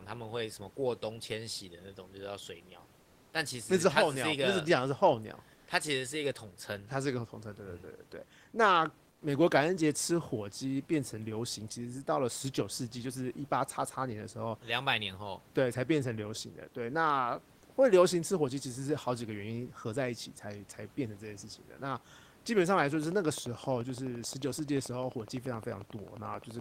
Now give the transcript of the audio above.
他们会什么过冬迁徙的那种，就叫水鸟。但其实那是候鸟，那是讲是候鸟。它其实是一个统称，它是一个统称。对对对对对。那美国感恩节吃火鸡变成流行，其实是到了十九世纪，就是一八叉叉年的时候，两百年后，对，才变成流行的。对，那会流行吃火鸡，其实是好几个原因合在一起才才变成这件事情的。那基本上来说，就是那个时候，就是十九世纪的时候，火鸡非常非常多，那就是根本